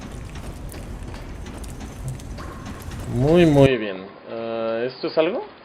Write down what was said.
Muy, muy bien. Ah, ¿Esto es algo?